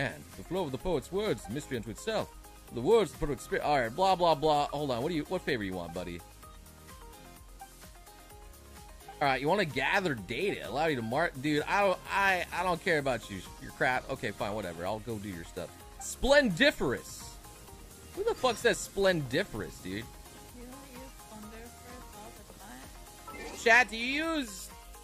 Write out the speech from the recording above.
The flow of the poet's words mystery unto itself. The words the poet's spirit. All right, blah blah blah. Hold on. What do you? What favor you want, buddy? All right, you want to gather data, allow you to mark, dude. I don't, I, I don't care about you, your crap. Okay, fine, whatever. I'll go do your stuff. Splendiferous. Who the fuck says splendiferous, dude? Chat, do you use